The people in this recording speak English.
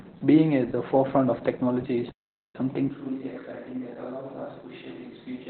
being at the forefront of technology is something truly exciting that allows us to shape its future direction